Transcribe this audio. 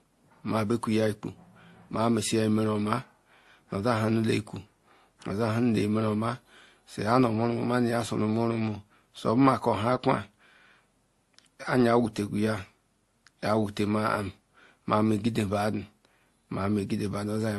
ma bekuya iku ma me zra emere oma ozan ha nule ikwa nha nale nmere omo suya nomurumu ma sora muvumu sorbumasi nha aknea nha wutegwuya wntema ma megide badu oziye